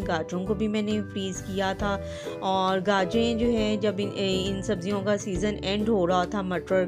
गाजरों को भी मैंने फ्रीज़ किया था और गाजरें जो हैं जब इन इन सब्ज़ियों का सीज़न एंड हो रहा था मटर